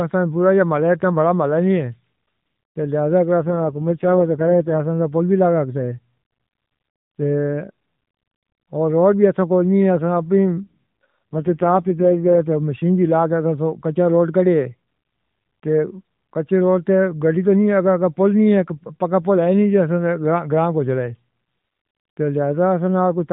ایس پورا جے مال ہے— اُتّے وڈا مال نیں ہے۔ تے لحاظاً اگر ایسے سرکار کومل چاہوے تاں کرے تے ایسے تے پل وی لگ سکے تے۔ تے تے روڈ وی ایسا کوئی نیں ہے ایسے اپݨی مطلب تاپ تے تیز رہوے تے مشین چے لگے تے ایسے کچا روڈ کرئیے تے کچے روڈ تے گاڑی تاں نیں اگر اڳے پل نیں ہے پکا پل ہے نی تے ایسے گراں-گرام کو چلے۔ تے لحاظاً ایسے کجھ